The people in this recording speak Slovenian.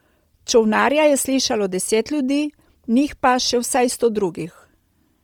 Čolnarja je slišalo deset ljudi, njih pa še vsaj sto drugih.